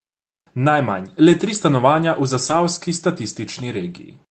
Najmanj, le tri stanovanja, v zasavski statistični regiji.